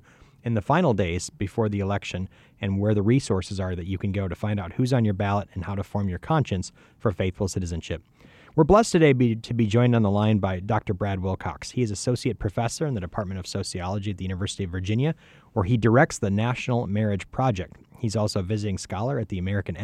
in the final days before the election and where the resources are that you can go to find out who's on your ballot and how to form your conscience for faithful citizenship. We're blessed today be, to be joined on the line by Dr. Brad Wilcox. He is associate professor in the Department of Sociology at the University of Virginia, where he directs the National Marriage Project. He's also a visiting scholar at the American